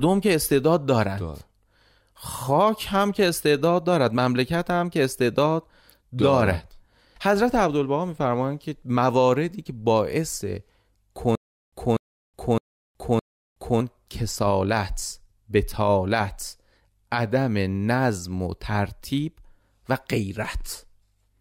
که استعداد دارند خاک هم که استعداد دارد مملکت هم که استعداد دارد حضرت عبدالبها میفرمایند که مواردی که باعث کندی کسالت بتالت عدم نظم و ترتیب و غیرت